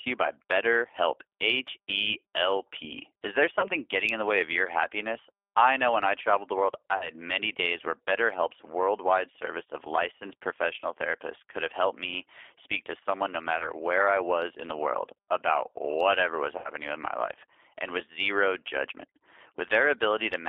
to you by BetterHelp, H E L P. Is there something getting in the way of your happiness? I know when I traveled the world, I had many days where BetterHelp's worldwide service of licensed professional therapists could have helped me speak to someone no matter where I was in the world about whatever was happening with my life and with zero judgment. With their ability to